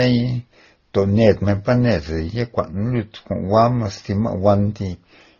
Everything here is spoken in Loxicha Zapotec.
ortaya toned men pa neda ze ye kuan lud jwa'ma mas thi ma' wana thi